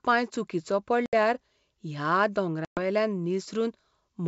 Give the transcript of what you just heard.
पांय चुकिचो पडल्यार ह्या दोंगरावेल्यान निसरून